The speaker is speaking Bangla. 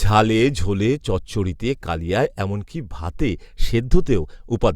ঝালে ঝোলে চচ্চড়িতে, কালিয়ায়, এমনকী ভাতে, সেদ্ধতেও উপাদেয়